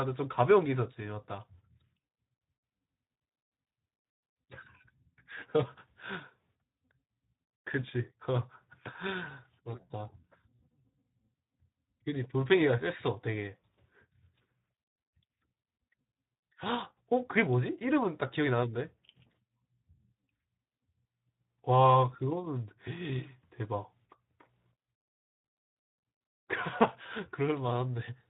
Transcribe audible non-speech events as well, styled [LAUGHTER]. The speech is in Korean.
좀 가벼운 게 있었지, 맞다. [LAUGHS] 그치. 어, 맞다. 그치, 돌멩이가 셌어, 되게. 어, 그게 뭐지? 이름은 딱 기억이 나는데? 와, 그거는 대박. [LAUGHS] 그럴 만한데.